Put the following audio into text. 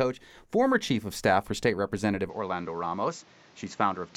coach, former chief of staff for State Representative Orlando Ramos. She's founder of